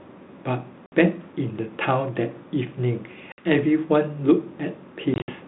but back in the town that evening everyone looked at peace